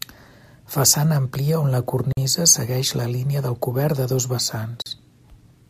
Façana amplia on la cornisa segueix la línia del cobert de dos vessants.